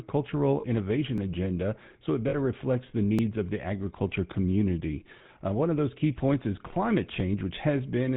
agricultural innovation agenda so it better reflects the needs of the agriculture community. Uh, one of those key points is climate change, which has been